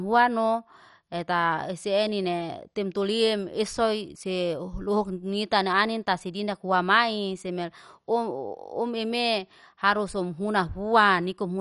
huanno. Eta esenine temtoliem esoy se lohok nita na anin tasedindak wamay semer om omeme harus hum huna huan nikumuna